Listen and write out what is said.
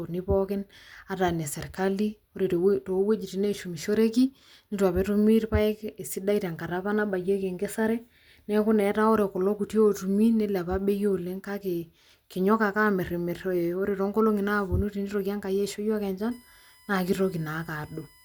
stooni pookin ata ne serkali ore too wuejitin pookin neeshumishoreki neitu apa etumi irpayek esidai tenkata apa nabayieki enkesare neeku naa ore kulo kuti ootumi neilepa bei oleng kake kinyok ake aamirimirr ore too nkolongi naapuoni teneitoki Enkai aisho yiok enchan naa keitoki naa ake aadou.